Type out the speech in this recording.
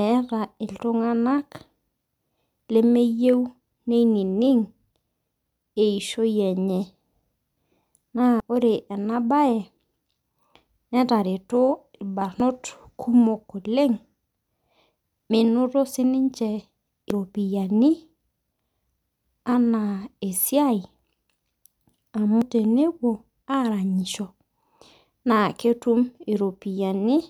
meeta ltunganak lemeyieu nining eishoi enye neaku ore enabae natareto irbarnot kumok oleng minoto ropiyani ana esiai amu tenepuo aranyisho na ketum iropiyiani